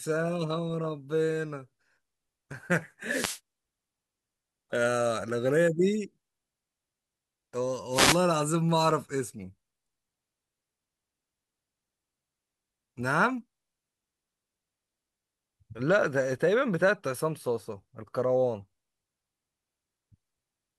بنساها وربنا آه الأغنية دي و- والله العظيم ما اعرف اسمه نعم لا ده تقريبا بتاعت عصام صاصة الكروان